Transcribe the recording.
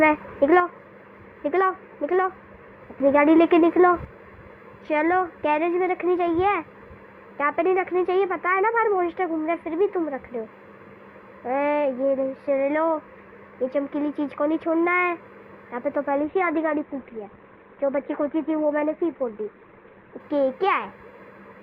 मैं निकलो निकलो निकलो अपनी गाड़ी लेके निकलो चलो गैरेज में रखनी चाहिए यहाँ पे नहीं रखनी चाहिए पता है ना बाहर मोनिस्टर घूम रहे फिर भी तुम रख रहे हो ये ले लो ये चमकीली चीज़ को नहीं छोड़ना है यहाँ पे तो पहले से आधी गाड़ी फूटी है जो बच्ची खोची थी वो मैंने फिर फोड़ दी ओके क्या है